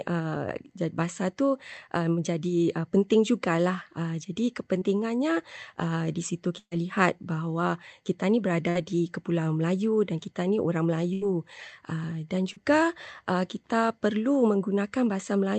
uh, bahasa tu uh, menjadi uh, penting jugalah. Uh, jadi kepentingannya uh, di situ kita lihat bahawa kita ni berada di kepulauan Melayu dan kita ni orang Melayu. Uh, dan juga uh, kita perlu menggunakan bahasa